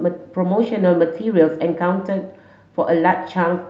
promotional materials accounted for a large chunk